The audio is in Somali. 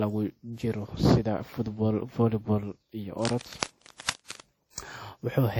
lagu jiro sida football, volleyball, ama orod, jidhka wuxuu